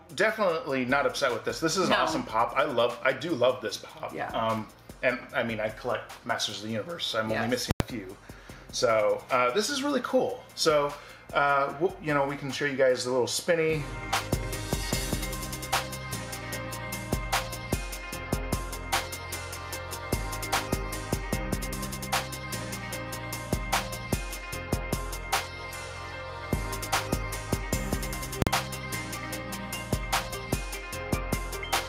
definitely not upset with this. This is an No. awesome pop. I love. I do love this pop. Yeah. Um, and I mean, I collect Masters of the Universe. I'm only missing few. So uh, this is really cool. So uh, we'll, you know, we can show you guys the little spinny.